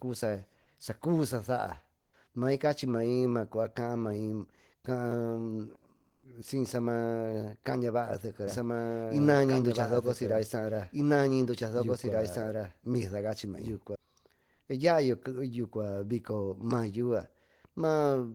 sacuvi sa saá miy cachi mai cua kaa maicua sama caa ñavay sekeera yñañi ducha sohoo siyra saara miha cachi mai ya yo bico mayo ma